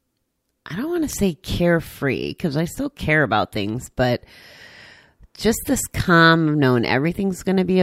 I don't want to say carefree because I still care about things, but just this calm of knowing everything's going to be